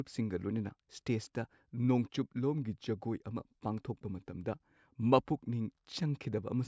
ꯃꯔꯨꯞꯁꯤꯡꯒ ꯂꯣꯏꯅꯅ ꯁ꯭ꯇꯦꯖꯇ ꯅꯣꯡꯆꯨꯞꯂꯣꯝꯒꯤ ꯖꯒꯣꯏ ꯑꯃ ꯄꯥꯡꯊꯣꯛꯄ ꯃꯇꯝꯗ ꯃꯄꯨꯛꯅꯤꯡ ꯆꯪꯈꯤꯗꯕ